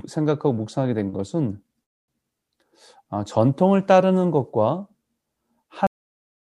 생각하고 묵상하게 된 것은 아, 전통을 따르는 것과 하나님의